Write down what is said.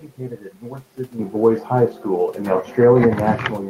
educated at North Sydney Boys High School and the Australian National